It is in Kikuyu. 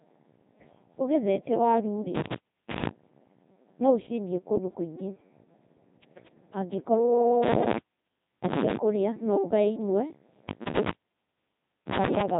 Ũgethete waru rĩ no ũciendie kũndũ kũingĩ, angĩkorwo kũrĩa no ũgaye imwe